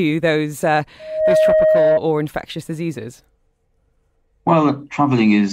to those, uh, those tropical or infectious diseases? Well, traveling